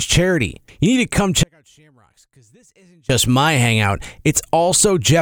charity. You need to come check just my hangout, it's also Jeff